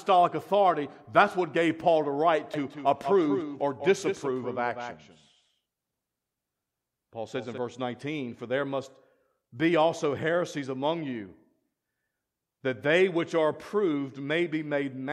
Apostolic authority, that's what gave Paul the right to approve or disapprove of actions. Paul says in verse 19, For there must be also heresies among you, that they which are approved may be made